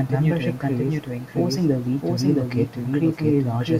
Membership continued to increase, forcing the League to relocate to increasingly